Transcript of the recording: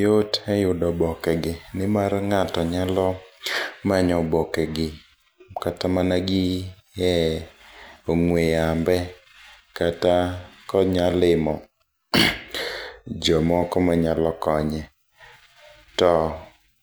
yot e yudo oboke gi nimar ng'ato nyalo manyo oboke gi kata mana gi e ong'we yambe. Kata konyalimo jomoko manyalo konye. To